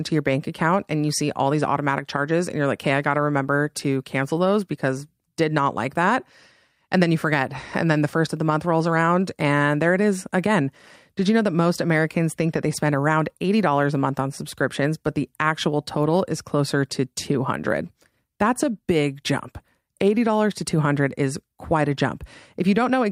to your bank account and you see all these automatic charges and you're like, hey, I got to remember to cancel those because did not like that. And then you forget. And then the first of the month rolls around and there it is again. Did you know that most Americans think that they spend around $80 a month on subscriptions, but the actual total is closer to 200? That's a big jump. $80 to 200 is quite a jump. If you don't know